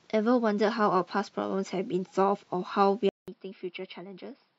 ever wonder how our past problems have been solved or how we are meeting future challenges